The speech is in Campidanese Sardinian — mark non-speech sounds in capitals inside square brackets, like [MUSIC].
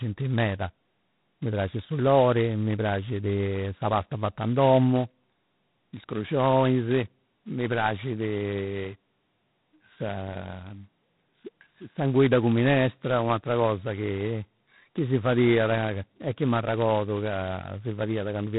meda, mi praxit su lori, mi praxit sa pasta fata in domu, is cruxonis, mi praxit sa [HESITATION] s'angidda cun minestra, u'atera cosa chi chi si fadiat e m'arregordu ca si fadiat candu fia